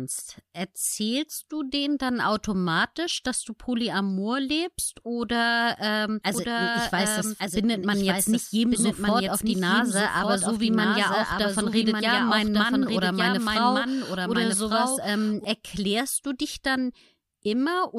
erzählst du denen dann automatisch, dass du Polyamor lebst? Oder, ähm, also ich weiß, das bindet man jetzt nicht jedem sofort auf die Nase, aber so wie man ja auch davon redet, ja, mein Mann oder meine Frau oder sowas, ähm, erklärst du dich dann immer